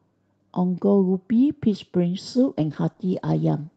Ongol Ubi Pig's Brain Soup and Hati Ayam